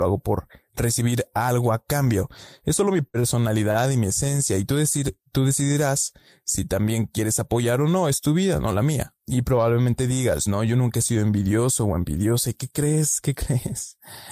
hago por recibir algo a cambio. Es solo mi personalidad y mi esencia y tú, tú decidirás si también quieres apoyar o no. Es tu vida, no la mía. Y probablemente digas, no, yo nunca he sido envidioso o envidiosa. qué crees? ¿Qué crees?